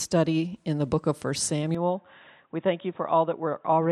study in the book of First Samuel. We thank you for all that we're already